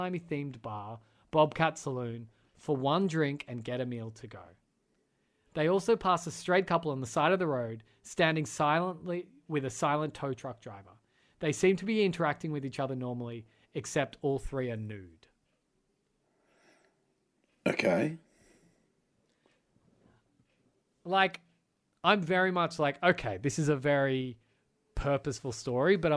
timey themed bar, Bobcat Saloon, for one drink and get a meal to go. They also pass a straight couple on the side of the road, standing silently with a silent tow truck driver. They seem to be interacting with each other normally, except all three are nude. Okay like I'm very much like, okay, this is a very purposeful story, but